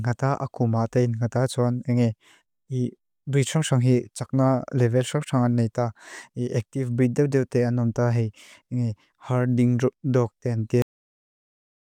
ingata, akumate ingata atsoan. I britsongsong hi tsakna levelsok tsangani ta. I active breed deo deo te anom ta. I harding dog ten te, sporty